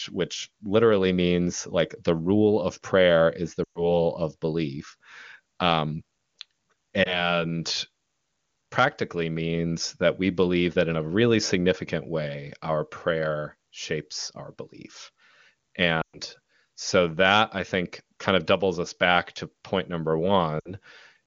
which literally means like the rule of prayer is the rule of belief. Um, and practically means that we believe that in a really significant way, our prayer shapes our belief. And so that I think kind of doubles us back to point number one